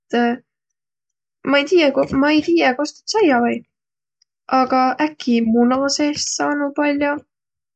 ma ei tiiäq ko- ma ei tiiäq, kost tuud saiaq või. Aga äkki muna seest saanuq pall'o?